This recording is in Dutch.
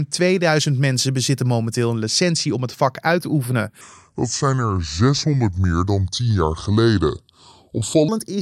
2000 mensen bezitten momenteel een licentie om het vak uit te oefenen. Dat zijn er 600 meer dan 10 jaar geleden. Opvallend is